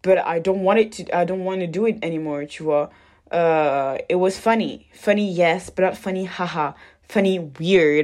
but I don't want it to, I don't want to do it anymore, tu vois. Euh, it was funny. Funny, yes, but not funny, haha. Funny, weird.